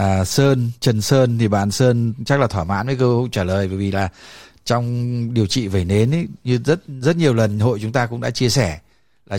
à, Sơn, Trần Sơn thì bạn Sơn chắc là thỏa mãn với câu trả lời bởi vì là trong điều trị vẩy nến ấy, như rất rất nhiều lần hội chúng ta cũng đã chia sẻ là